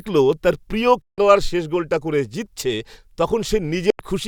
দেখল তার প্রিয় খেলোয়াড় শেষ গোলটা করে জিতছে, তখন সে নিজের খুশি